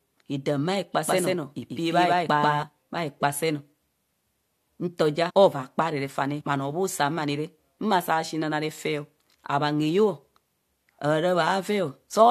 hee daam bhaekpa seen, hee pee bhaekpa seen o. nto ja ovai akpaare refane bhanoo bhusa ma nire ma saa shinana nefane bhanoo bhusa ma nire ma saa shinana refeo abhang heyoo ara bhaveo